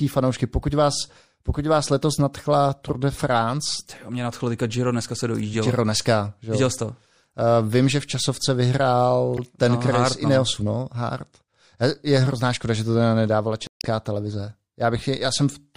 fanoušky, pokud vás pokud vás letos nadchla Tour de France... Tyjo, mě nadchlo teďka Giro, dneska se dojížděl. Giro dneska. Že jo? Viděl jsi to? Uh, vím, že v časovce vyhrál ten no, Chris hard. Ineosu, no. no, hard. Eh, je hrozná škoda, že to teda nedávala česká televize. Já, bych, já jsem v